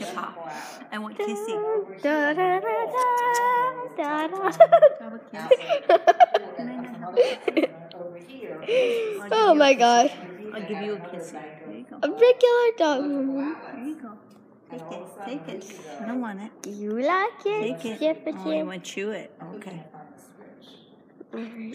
the pot. I want kissing. oh my god. I'll give you a kiss. a regular dog. There you go. Take it. Take it. I don't want it. Do you like it? Take it. it oh, you want to chew it. Okay.